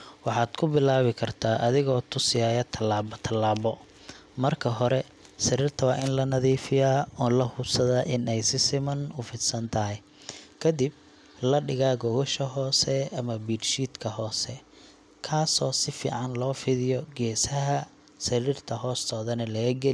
waxaad ku bilaabi kartaa adigoo tusiya tallaabo tallaabo. Marka hore, sariirta waa in la nadiifiyaa oo la hubsadaa in ay si siman u fidsan tahay. Kadib, la dhigaa gogosha hoose ama bed sheet ka hoose – kaasoo si fiican loo fidiyo geesaha sariirta hoostoodana laga